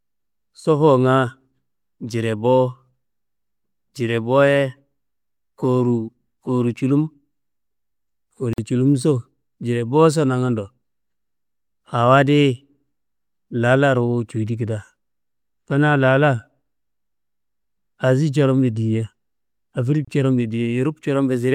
Sofowunga jire bo, jire boye kowuru culum, koruwu culumso, jire boso nangando, awo adiyi lala ruwu cudi keda. Kanaa lala azi curombe di- ye, afrik curombe di- ye, erop curombe sire